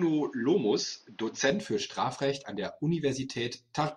Uno Lõhmus Dozent für Strafrecht an der Universität Tartu.